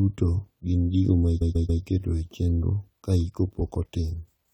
duto gin gigo ma iketo e chenro ka iko pok otim.